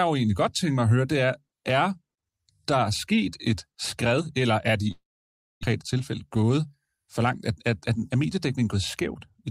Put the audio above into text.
jo egentlig godt tænke mig at høre, det er, er der sket et skred, eller er de i konkrete tilfælde gået for langt? Er, er, er mediedækningen gået skævt i